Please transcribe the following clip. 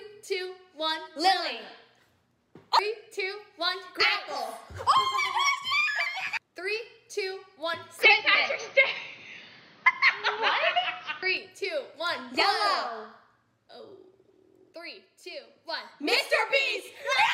two, one, Lily. Three, two, one, Apple. Oh my gosh! Three, two, one, St. Patrick's Day. what? Three, two, one, yellow. yellow. Oh. Three, two, one, Mr. B.